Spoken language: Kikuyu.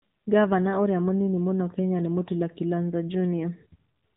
Ngavana ũrĩa mũnini mũno Kenya nĩ Mutula Kilonzo Jr.